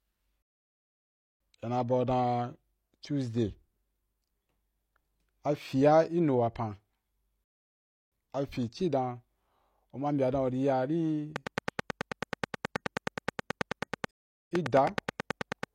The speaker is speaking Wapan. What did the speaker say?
i na bau dan tuesday a fi a i nu wapan, a fi ci dan u ma mbya dan uri ya ri i dah